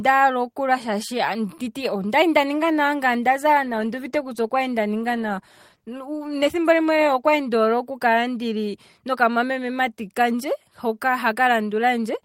ondaala okulwa shaashi ondali nda ninga nawa ngaye onda zala nawa, na ondi wete kutya okwali nda ninga nawa, nethimbo limwe okwali ndoole oku kala noka mwamememati kandje haka landulandje